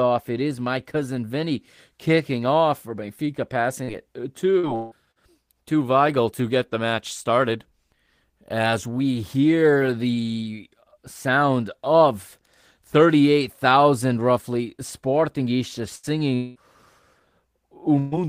off, it is my cousin Vinny kicking off for Benfica, passing it uh, to to Weigl to get the match started. As we hear the sound of 38,000 roughly Sportingistas singing O Mundo